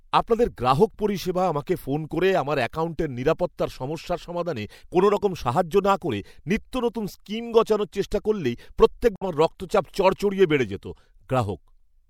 আপনাদের গ্রাহক পরিষেবা আমাকে ফোন করে আমার অ্যাকাউন্টের নিরাপত্তার সমস্যার সমাধানে কোনওরকম সাহায্য না করে নিত্যনতুন স্কিম গছানোর চেষ্টা করলেই প্রত্যেকবার আমার রক্তচাপ চড়চড়িয়ে বেড়ে যেত। গ্রাহক